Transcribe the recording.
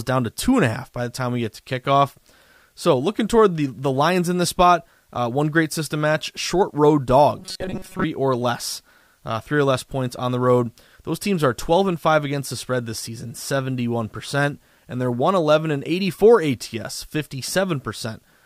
down to two and a half by the time we get to kickoff. So, looking toward the, the lines in this spot, uh, one great system match, short road dogs getting three or less, uh, three or less points on the road. Those teams are 12 and 5 against the spread this season, 71%, and they're 111 and 84 ATS, 57%